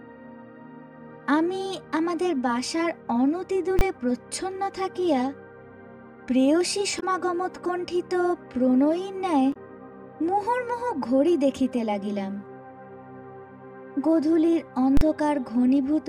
আমি আমাদের বাসার অনতি দূরে প্রচ্ছন্ন থাকিয়া প্রেয়সী সমাগমত কণ্ঠিত প্রণয়ীর ন্যায় মুহুর্মুহ ঘড়ি দেখিতে লাগিলাম গধূলির অন্ধকার ঘনীভূত